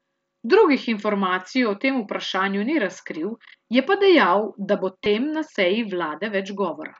Drugih informacij o tem vprašanju ni razkril, je pa dejal, da bo tem na seji vlade več govora.